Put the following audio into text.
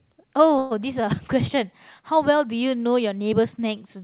oh this is a question how well do you know your neighbours next